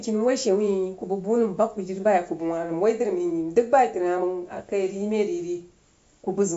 kin mah jirikai mang kuh mah rig woi she wun kuh bəg buh nəm nbag kuh jiri bai a kuh bəg wah nəm nwhoi drí mai nyi mdəg bii trí hah akai kuh rig yi maí re reh? Kuh buzəu